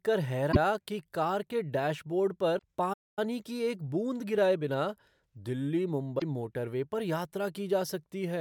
कर हैरान गया कि कार के डैशबोर्ड पर पानी की एक बूंद गिराए बिना दिल्ली मुंबई मोटरवे पर यात्रा की जा सकती है!